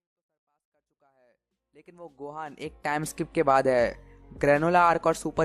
को सरपास कर चुका है लेकिन वो गोहान एक टाइम स्किप के बाद है ग्रेनोला आर्क और सुपर